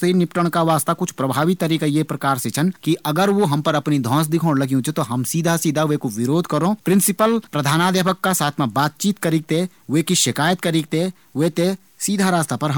मिटोणा का वास्ता कुछ प्रभावी तरीका ये प्रकार से छन कि अगर वू हम पर अपणी धौंस दिखोण लग्यां छन त हम सीधा-सीधा विकू विरोध करोन। प्रिंसिपल, प्रधानाध्यापक का साथ मा बातचीत करीक थें विकी शिकायत करी थें वी थें हम सीधा रास्ता पर